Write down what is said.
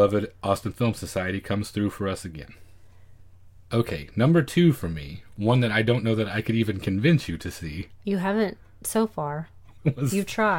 beloved Austin Film Society comes through for us again. Okay, number two for me, one that I don't know that I could even convince you to see. You haven't so far. You've tried.